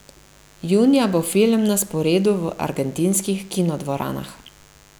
Junija bo film na sporedu v argentinskih kinodvoranah.